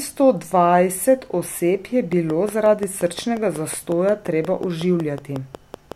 dvajset oseb je bilo zaradi srčnega zastoja treba oživljati.